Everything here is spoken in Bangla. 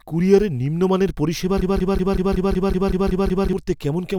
ক্যুরিয়রের নিম্নমানের পরিষেবার করতে কেমন কেমন